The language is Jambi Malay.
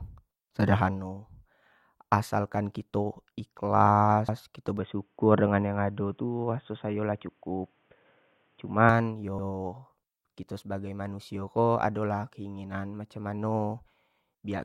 sederhano, asalkan kito ihlas, kito bersyukur engan yang aod tu raso sayo yu lah cukup, cuma yo kito sebagai manusio tu macam mano biak